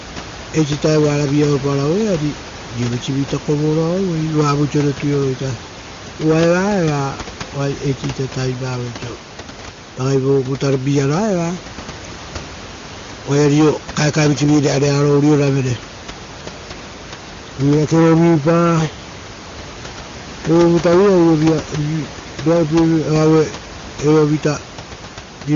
Eisi-ita evaravi auepaoro avauei ari rirovisi vi-ita kovoro avauei vavoisioreita tueoro uva eva, eva oa eisita tavipavoi oisio ragai vovutavi aroa eva oaia riro kaekaevisi-vi reareaoro urioravere, eakero vipa. Uvare evoavi vaita